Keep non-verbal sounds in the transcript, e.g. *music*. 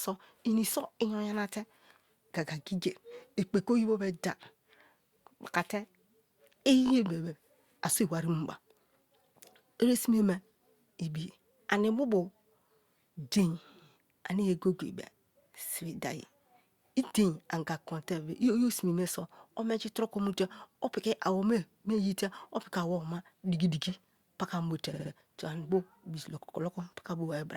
so inyo yanate gaga-gigiye ekpe oyibo be dai opaka, te iye bebe a so iwari ruba, eresime ibi aribubu dein ane ye goye-goye be sibidaye i dein anga kontee i eresime me so omenji turoko nu te opiki owome iyite o piki owo mema diki-diki pakam bo te, te ani bo *unintelligible*